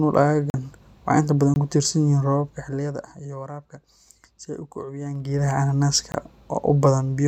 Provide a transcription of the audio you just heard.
nool aaggan waxay inta badan ku tiirsan yihiin roobabka xilliyada ah iyo waraabka si ay u kobciyaan geedaha cananaska oo u baahan biyo